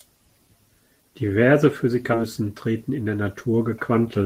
Diverse physikalische Größen treten in der Natur gequantelt